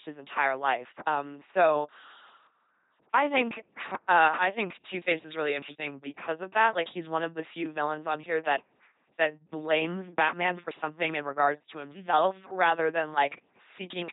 his entire life. Um so I think uh, I think Two Face is really interesting because of that. Like he's one of the few villains on here that that blames Batman for something in regards to himself mm-hmm. rather than like seeking